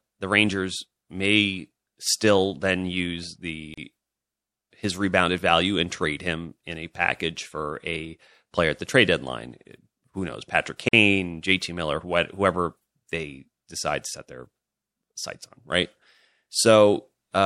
the Rangers may still then use the his rebounded value and trade him in a package for a player at the trade deadline. Who knows? Patrick Kane, JT Miller, wh- whoever they decide to set their sights on, right? So